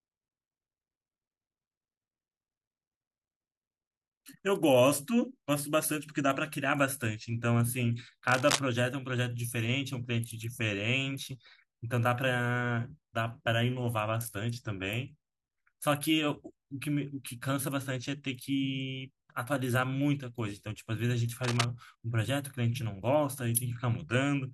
Eu gosto, gosto bastante porque dá para criar bastante. Então, assim, cada projeto é um projeto diferente, é um cliente diferente. Então, dá para dá para inovar bastante também. Só que eu- o que me- o que cansa bastante é ter que atualizar muita coisa. Então, tipo, às vezes a gente faz uma- um projeto, o cliente não gosta, aí tem que ficar mudando.